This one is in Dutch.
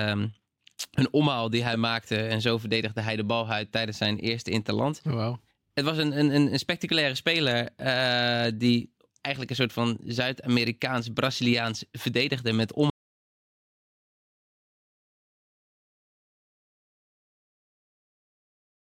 een omhaal die hij maakte. En zo verdedigde hij de bal uit tijdens zijn eerste interland. Oh, het was een, een, een spectaculaire speler die eigenlijk een soort van Zuid-Amerikaans-Braziliaans verdedigde met omhaals. de